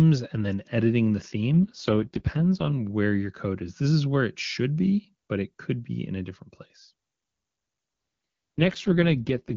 and then editing the theme. So it depends on where your code is. This is where it should be, but it could be in a different place. Next, we're going to get the